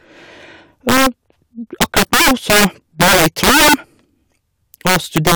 Og akkurat nå så bor jeg i Trondhjem, og studerer